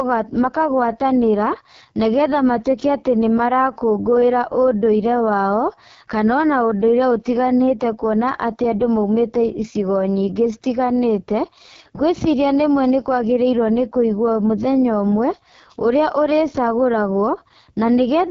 makagwatanĩra, nĩgetha matwĩke a tĩ nĩmarakũngũĩra, ũndũire wao, kanona ũndũire ũtiganĩte kuona atĩ andũ maumĩte icigo nyingĩ citiganĩte, ngwĩciria rĩmwe nĩkwagĩrĩirwo nĩkũigwo mũthenya ũmwe, ũrĩa ũrĩcagũragwo, nanĩgetha